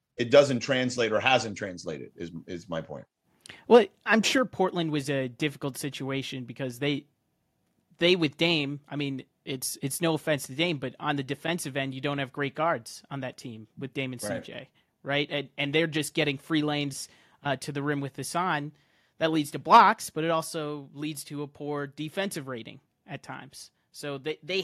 it doesn't translate or hasn't translated. Is is my point. Well, I'm sure Portland was a difficult situation because they they with Dame. I mean, it's it's no offense to Dame, but on the defensive end, you don't have great guards on that team with Dame and right. CJ, right? And, and they're just getting free lanes uh, to the rim with Hassan. That leads to blocks, but it also leads to a poor defensive rating at times. So they, they